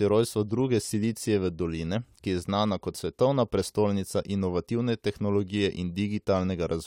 si rojstvo druge Silicijeve doline, ki je znana kot svetovna prestolnica inovativne tehnologije in digitalnega